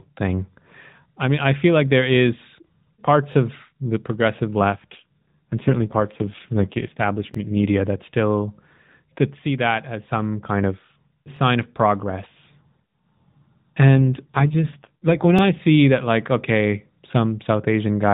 thing i mean i feel like there is parts of the progressive left and certainly parts of like establishment media that still that see that as some kind of sign of progress and i just like when i see that like okay some south asian guy